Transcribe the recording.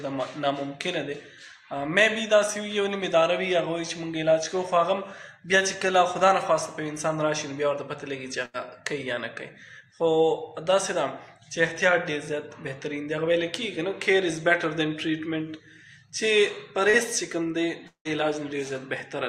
دا ناممکنه دی مې به داسې یو نیمه اداره وي هغه چې مونږ علاج کوو خو هغه بیا چې کله خدا نه خواسته په انسان راشي بیا ورته پته لګي چې هغه کوي یا نه کوي خو داسې ده چې احتیاط ډېر زیات بهترین دی هغه ویل کېږي نو کیر از بیټر دین ټریټمنټ چې پرهیز چې کوم دی د علاج نه ډېر زیات بهتره